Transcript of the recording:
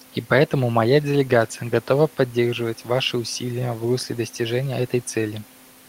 И поэтому моя делегация готова поддерживать ваши усилия в русле достижения этой цели.